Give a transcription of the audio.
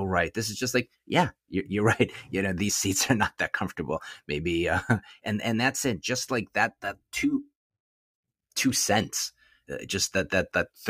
right this is just like yeah you're, you're right you know these seats are not that comfortable maybe uh, and and that's it just like that that two two cents uh, just that that that